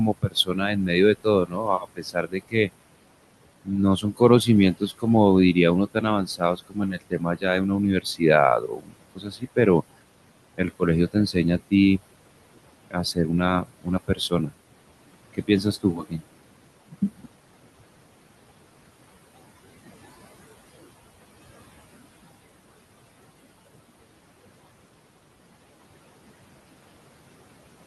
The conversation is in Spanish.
como persona en medio de todo, ¿no? A pesar de que no son conocimientos como diría uno tan avanzados como en el tema ya de una universidad o una cosa así, pero el colegio te enseña a ti a ser una, una persona. ¿Qué piensas tú, Joaquín?